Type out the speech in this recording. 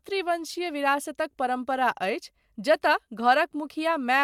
मातृवंशीय विरासतक परम्परा अछि जतय घरक मुखिया माय